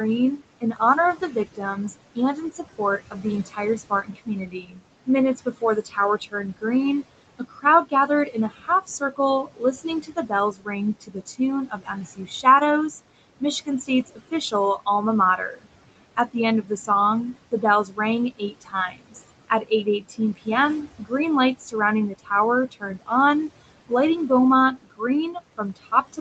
green in honor of the victims and in support of the entire Spartan community. Minutes before the tower turned green, a crowd gathered in a half circle listening to the bells ring to the tune of MSU Shadows, Michigan State's official alma mater. At the end of the song, the bells rang 8 times. At 8:18 p.m., green lights surrounding the tower turned on, lighting Beaumont green from top to